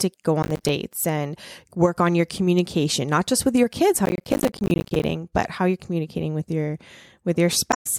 to go on the dates and work on your communication, not just with your kids, how your kids are communicating, but how you're communicating with your with your spouse.